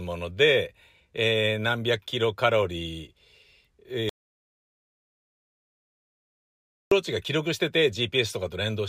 もので、えー、何百キロカロリー、えローチが記録してて GPS とかと連動